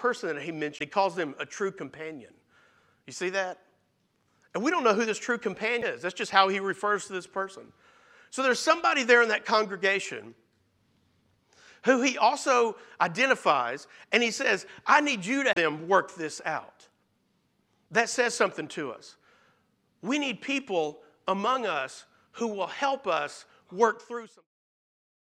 person that he mentions, he calls them a true companion. You see that? And we don't know who this true companion is. That's just how he refers to this person. So there's somebody there in that congregation who he also identifies, and he says, I need you to them work this out. That says something to us. We need people among us who will help us work through some things that we go